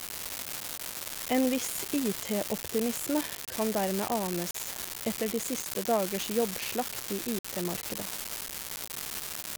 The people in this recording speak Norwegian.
En viss IT-optimisme kan dermed anes, etter de siste dagers jobbslakt i IT-markedet.